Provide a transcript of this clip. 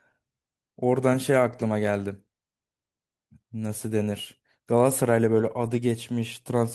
Oradan şey aklıma geldi. Nasıl denir? Galatasaray'la böyle adı geçmiş, transfer